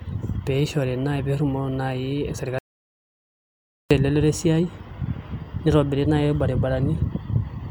pee errumoo naai sirkali elelero esiai nitobiri naai irbaribarani